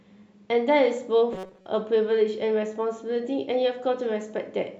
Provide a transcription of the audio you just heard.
and that is both a privilege and a responsibility and you've got to respect that